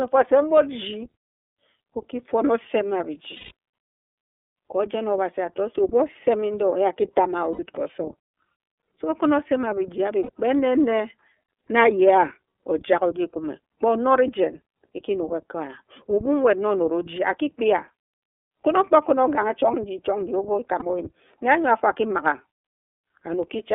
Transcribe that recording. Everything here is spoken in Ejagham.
nfo se mm o ji. O ki fon o sema bhigi. Ka jen Obhasi a to se ebhu oseme ndo, ye a ki tam a o yut ka oso. So okhin osema bhiji abhi, kpe en ene na ayea, ojak o ji kume. Kpe onora jen, eki nob ekaa. Ebhu nwet na onora o ji, a ki kpia. Khin o kpo khin oganghe chong nji, chong nji o mokam o yim, nne anyo afo a ki maga and o ki cha